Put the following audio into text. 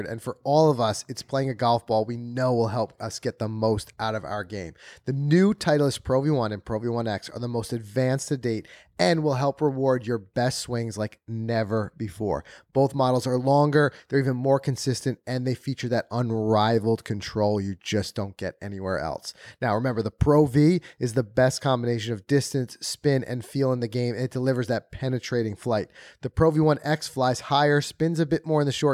And for all of us, it's playing a golf ball we know will help us get the most out of our game. The new Titleist Pro V1 and Pro V1X are the most advanced to date and will help reward your best swings like never before. Both models are longer, they're even more consistent, and they feature that unrivaled control you just don't get anywhere else. Now, remember, the Pro V is the best combination of distance, spin, and feel in the game. It delivers that penetrating flight. The Pro V1X flies higher, spins a bit more in the short